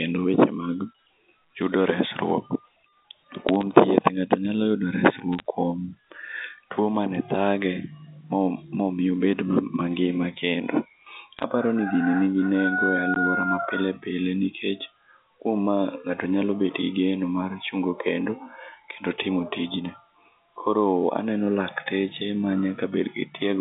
kendo weche mag yudo resruok. Kuom thieth ng'ato nyalo yudo resruok kuom tuo mane thage mo momiyo obed mangima kendo. Aparoni gini nigi nengo e aluora mapile pile nikech ma ng'ato nyalo bede gi geno mar chungo kendo, kendo timo tijn. Koro aneno lakteche manyaka bed gi tiegruok